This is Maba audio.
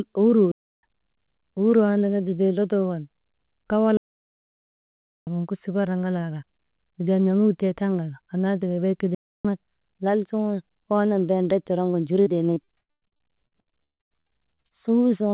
owuroo owuroo andaka, dedee lodoo kan, kawal kan kawal ŋalaa kan, wujaa n̰amuk dee taŋ kan annnaa tika bee kidiyan naŋan lal suŋun, waanan bee ndrek toroŋka njurten ti. Suu usoo